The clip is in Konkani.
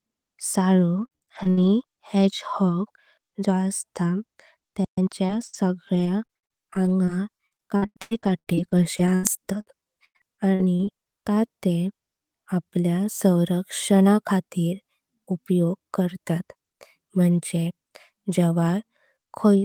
साळू आनी हेझोग जो अस्ता तेत्या सगळ्या अंगार काटें। काटें कशें असातात आनी ता ते आपल्या संरक्षण खातीर। उपयोग करतात म्हांजे जेवय